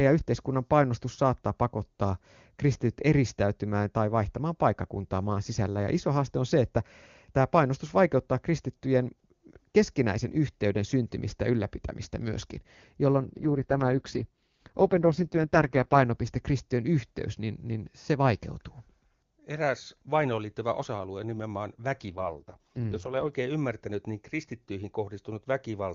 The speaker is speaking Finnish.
ja yhteiskunnan painostus saattaa pakottaa kristityt eristäytymään tai vaihtamaan paikakuntaa maan sisällä. Ja iso haaste on se, että tämä painostus vaikeuttaa kristittyjen keskinäisen yhteyden syntymistä ja ylläpitämistä myöskin, jolloin juuri tämä yksi Open Doorsin työn tärkeä painopiste, kristityön yhteys, niin, niin se vaikeutuu eräs vainoon liittyvä osa-alue nimenomaan väkivalta. Mm. Jos olen oikein ymmärtänyt, niin kristittyihin kohdistunut väkivalta